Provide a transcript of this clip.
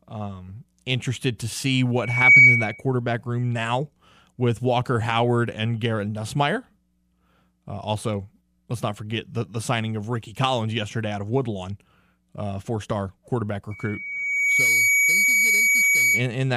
Um, interested to see what happens in that quarterback room now with Walker Howard and Garrett Nussmeier. Uh, also, let's not forget the, the signing of Rickie Collins yesterday out of Woodlawn, uh, four star quarterback recruit. So things will get interesting in, in